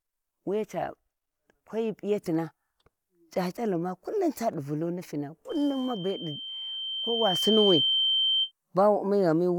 wica kwahi p’iyatina C’C’alguma kullum ca du Vulu nifina kullum ma be ko wa Sinnuwi ba wu ummi ghani